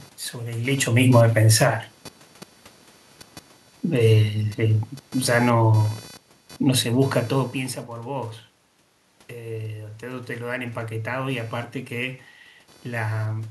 sobre el hecho mismo de pensar. Eh, eh, ya no, no se busca, todo piensa por vos. Eh, te, lo te lo dan empaquetado y aparte que la,